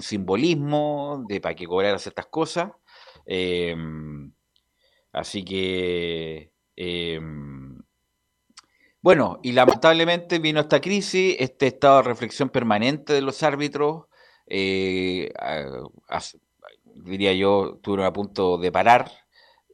simbolismo de para que cobraran ciertas cosas. Eh, Así que, em, bueno, y lamentablemente vino esta crisis, este estado de reflexión permanente de los árbitros, eh, ah, diría yo, estuvieron a punto de parar.